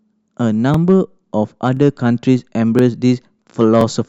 a number of other countries embrace this philosophy